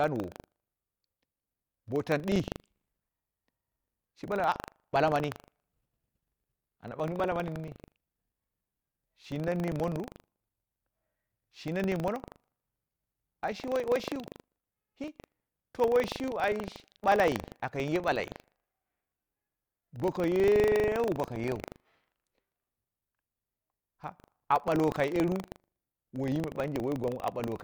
ganiwo, ba tan dii, shi balmai ah ɓal mani, ana ɓaghni bala mani nini, shima nimmani ru, shima nimmani ai shima wai shiu, hi to wai shiu ai bakai aka yinge baki, boka yeu bika yeu, ha a balwo kab bɨyeru waime wai gwang wu a balwa